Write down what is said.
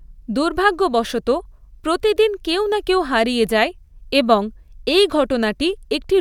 দুর্ভাগ্যবশত, প্রতিদিন কেউ না কেউ হারিয়ে যায় এবং এই ঘটনাটি একটি